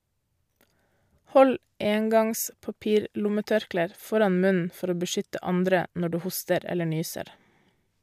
Hold engangs papirlommetørklær foran munnen for å beskytte andre når du hoster eller nyser.